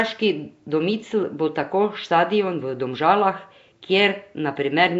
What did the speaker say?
domicil bo tako štadion v Domžalah, kjer, na primer,